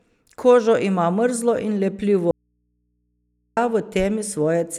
Kožo ima mrzlo in lepljivo, v temi svoje